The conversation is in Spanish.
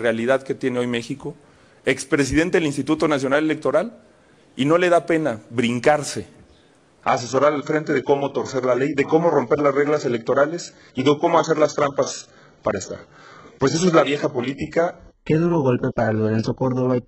realidad que tiene hoy México, expresidente del Instituto Nacional Electoral, y no le da pena brincarse asesorar al frente de cómo torcer la ley, de cómo romper las reglas electorales y de cómo hacer las trampas para estar. Pues eso es la vieja política. Qué duro golpe para Lorenzo Córdoba y